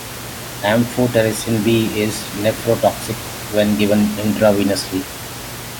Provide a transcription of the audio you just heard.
Amphotericin B is nephrotoxic when given intravenously.